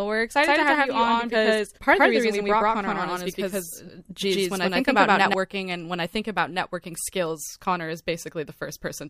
Well, we're excited to have you on because part of the reason we brought Connor on is because, geez, when I think about networking and when I think about networking skills, Connor is basically the first person